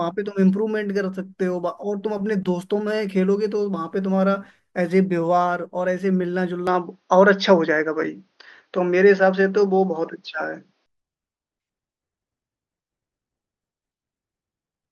वहाँ पे तुम इम्प्रूवमेंट कर सकते हो और तुम अपने दोस्तों में खेलोगे तो वहाँ पे तुम्हारा ऐसे व्यवहार और ऐसे मिलना जुलना और अच्छा हो जाएगा भाई तो मेरे हिसाब से तो वो बहुत अच्छा है